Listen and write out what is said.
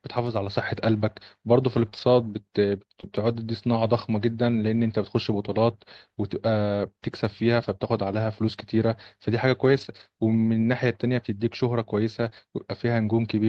بتحافظ على صحة قلبك برضه في الاقتصاد بت... بت- بتعد دي صناعة ضخمة جدا لأن أنت بتخش بطولات وتبقى بتكسب فيها فبتاخد عليها فلوس كتيرة فدي حاجة كويسة ومن الناحية التانية بتديك شهرة كويسة ويبقى فيها نجوم كبيرة